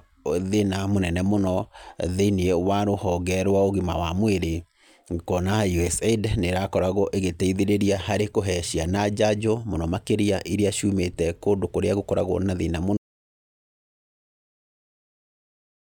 thĩna mũnene mũno thĩiniĩ wa rũhonge rwa ũgima wa mwĩrĩ, kuona USAID nĩ ĩrakoragwo ĩgĩteithĩrĩria harĩ kũhe ciana njajo mũno makĩria iria ciumĩte kũndũ kũrĩa gũkoragwo na thĩna mũno